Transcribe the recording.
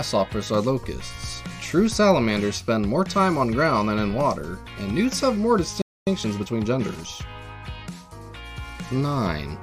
grasshoppers are locusts. True salamanders spend more time on ground than in water, and newts have more distinctions between genders. 9.